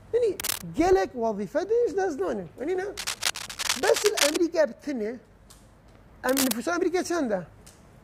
يعني جالك وظيفة ديش نازلوني يعني نا بس الامريكا بتنه أم نفوس امريكا شنده